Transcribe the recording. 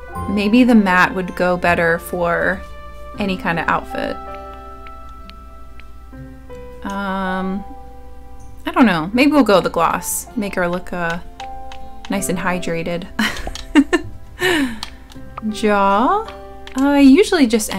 maybe the matte would go better for any kind of outfit. Um, I don't know. Maybe we'll go with the gloss. Make her look uh, nice and hydrated. Jaw? I usually just